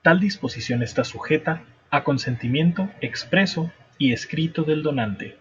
Tal disposición está sujeta a consentimiento expreso y escrito del donante.